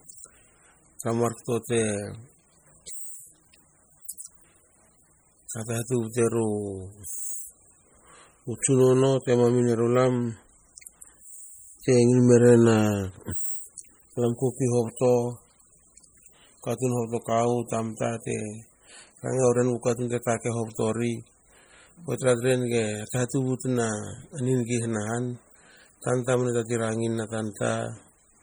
Tra markto te hat hatubteru tsunono te mamin erulam te ngil meren a lam ko kui hobto katun hobto kawu tamta te ranga weren bu katun te takei hobtori kotra trenge hat hatubutna niniga i hna han tanta mne tati ranginna tanti